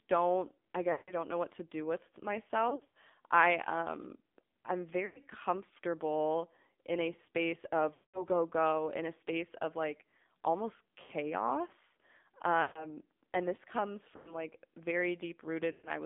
don't, I guess don't know what to do with myself. I, um, I'm very comfortable in a space of go, go, in a space of like almost chaos. Um, and this comes from like very deep rooted I